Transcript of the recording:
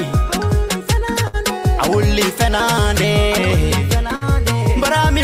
a wulli fenande bara mi